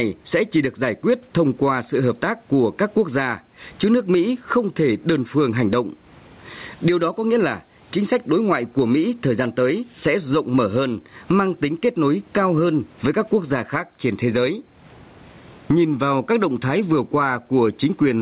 sẽ chỉ được giải quyết thông qua sự hợp tác của các quốc gia, chứ nước Mỹ không thể đơn phương hành động. Điều đó có nghĩa là chính sách đối ngoại của Mỹ thời gian tới sẽ rộng mở hơn, mang tính kết nối cao hơn với các quốc gia khác trên thế giới. Nhìn vào các động thái vừa qua của chính quyền